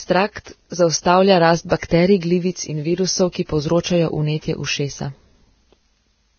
ekstrakt zaustavlja rast bakterij, glivic in virusov, ki povzročajo vnetje ušesa.